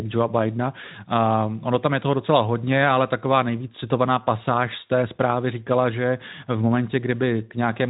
Joea Bidena. Eh, ono tam je toho docela hodně, ale taková nejvíc citovaná pasáž z té zprávy říkala, že v momentě, kdyby k nějakému